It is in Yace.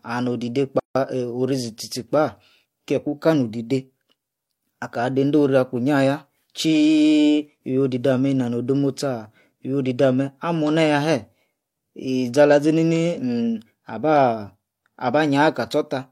and odidei kpah, orizi tchi-tchi kpah, kie kun ka no-odidei, aka dei-do rah akwinyi ah yah, chiiiiii i wuioh-didei ah-meh inano-demotsi ah? iwio-diei ah-meh ah morna yah heeh? lizalazinini uhm aba abah-nyia ka tchor tah